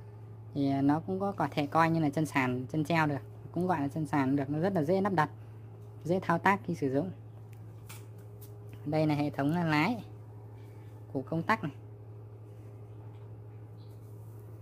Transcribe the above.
thì à, nó cũng có, có thể coi như là chân sàn chân treo được cũng gọi là chân sàn được nó rất là dễ lắp đặt dễ thao tác khi sử dụng đây là hệ thống à, lái của công tắc này